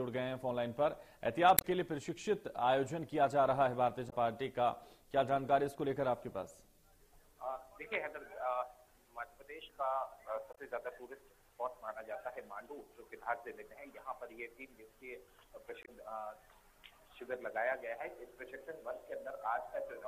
जुड़ गए हैं फोनलाइन पर एहतियाब के लिए प्रशिक्षित आयोजन किया जा रहा है भारतीय पार्टी का क्या जानकारी इसको लेकर आपके पास देखिए हैदर मध्य प्रदेश का सबसे ज्यादा टूरिस्ट स्पॉट माना जाता है मांडू जो कि धार से लेते हैं यहाँ पर ये तीन दिवसीय प्रशिक्षण शिविर लगाया गया है इस प्रशिक्षण वर्ग के अंदर आज का जो